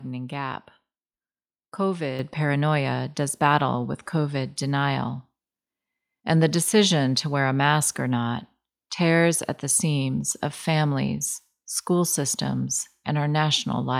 gap. COVID paranoia does battle with COVID denial. And the decision to wear a mask or not tears at the seams of families, school systems, and our national